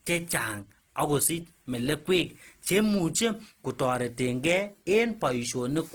chechang' akosich melekwek cheimuchei kotoretengei eng boishonik